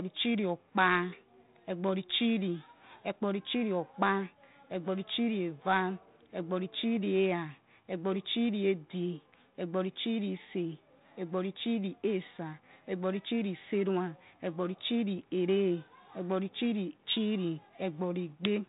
itchiri okpa, egbori itchiri, egbori itchiri okpa, egbori itchiri eva, egbori itchiri era̱, egbori itchiri edge̱, egbori itchiri ise, egbori itchiri esa̱, egbori itchiri iserua, egbori itchiri ere, egbori itchiri ere, egbori itchiri itchiri, egbori igbe̱